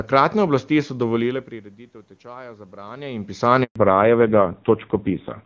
Takratne oblasti so dovolile prireditev tečaja za branje in pisanje brajevega točkopisa.